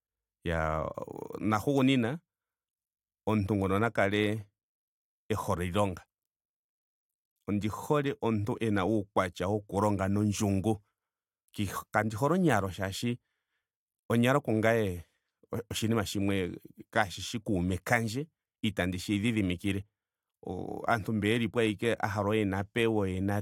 Iyaa nahugunina. omuntu ngono na kale e hole iilonga. ondi hole omuntu ena uukwatya wokulonga nondjungu. Ki- kandi hole onyalo molwaashoka onyalo kungame oshinima shimwe kaashishi kuume kandje. itandi shi idhidhilikile. O- aantu mbeya yelipo ashike a hala oye na pewe. oye na